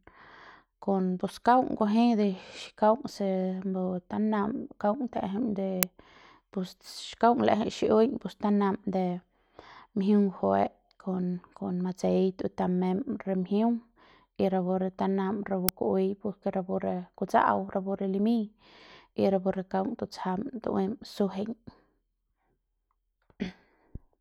kon pus xi kaung kunji de kaung se de lo tanam kaung ta'ejem de pus xi kaung la'ejem xi'iui pus tanam de mjiung ngjue kon kon matsei tu'ui tamem re mjiung y rapu re tanam rapu ku'uei por ke rapu re kuts'au rapu re limiñ y rapu re kaung tutsjam tu'uiñ suejeiñ.